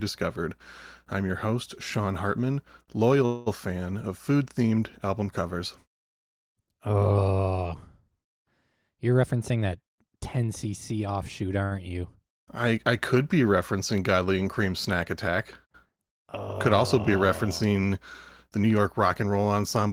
rediscovered. I'm your host, Sean Hartman, loyal fan of food themed album covers. Oh. You're referencing that 10cc offshoot, aren't you? I, I could be referencing Godley and Creme Snack Attack. Oh. Could also be referencing the New York Rock and Roll Ensemble's